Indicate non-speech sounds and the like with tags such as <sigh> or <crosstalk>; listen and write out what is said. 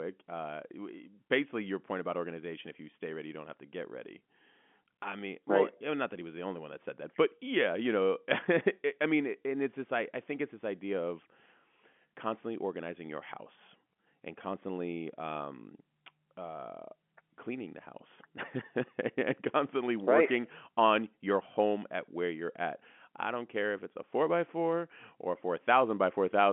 Quik. Uh, basically, your point about organization: if you stay ready, you don't have to get ready. I mean, right. well, not that he was the only one that said that, but yeah, you know, <laughs> I mean, and it's this, I, I think it's this idea of constantly organizing your house and constantly um, uh, cleaning the house <laughs> and constantly working on your home at where you're at. I don't care if it's a four by four or four thousand by four thousand,